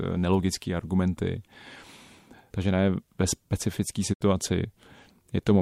nelogické argumenty. Takže ne ve specifické situaci. Je to